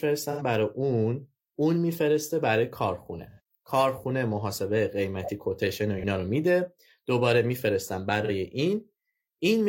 میفرستم برای اون اون میفرسته برای کارخونه کارخونه محاسبه قیمتی کوتیشن و اینا رو میده دوباره میفرستم برای این این